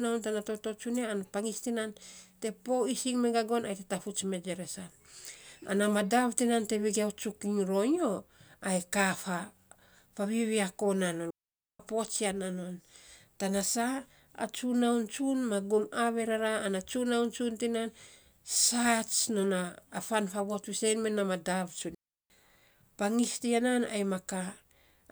tsunaun tana tsunaun tsunia an pangis tiknan te poo ising men gagon ai te tafus me jeresan. Ana madav tinan te vegia tsuk iny ronyo ai kaa faviviako naa non, fapotsian naa non. Tana saa a tsunaun tsun, ma gum averara, ana tsunaun tsun tiya saats non a fan faavot fiisen mee na madav tsunia. Pangis tiya na ai ma kaa